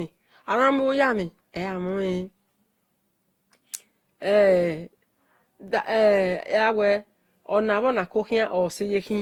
awe nabhi ona kokhian ole ose yekhi